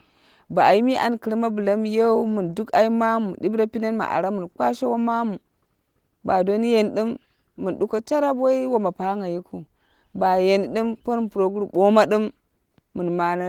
ba ayimi wan kirma bila mi yew min duk ayim mamu min dire pinen ma ara min kwashe womamu ba don yeni dim min duko sharap woi woma pangha yikwui. Ba yeri dim por mi puroguru boma dim man mane